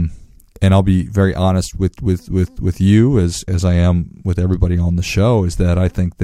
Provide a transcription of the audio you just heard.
and I'll be very honest with, with, with, with you as, as I am with everybody on the show is that I think